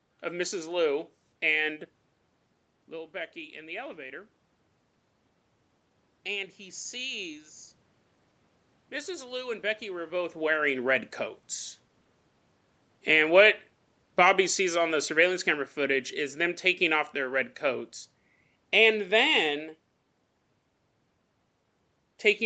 of Mrs. Liu and little Becky in the elevator. And he sees Mrs. Liu and Becky were both wearing red coats. And what Bobby sees on the surveillance camera footage is them taking off their red coats. And then taking